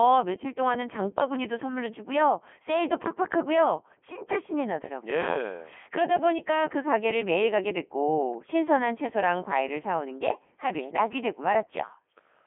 며칠 동안은 장바구니도 선물로 주고요. 세일도 팍팍하고요. 진짜 신이 나더라고요. 예. 그러다 보니까 그 가게를 매일 가게 됐고 신선한 채소랑 과일을 사오는 게 하루에 낙이 되고 말았죠.